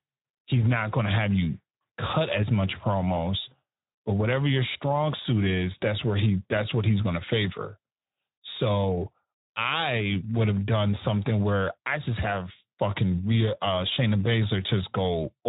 he's not going to have you cut as much promos. But whatever your strong suit is, that's where he that's what he's going to favor. So I would have done something where I just have fucking real uh, Shayna Baszler just go